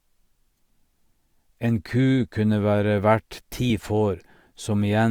En ku kunne være verd ti får, som igjen